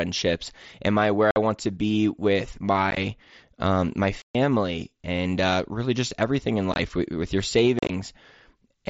friendships? Am I where want to be with my um, my family and uh, really just everything in life with, with your savings?